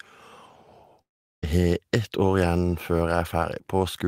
har ett år igjen før jeg er ferdig på